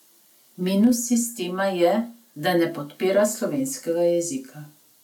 Minus sistema je, da ne podpira slovenskega jezika.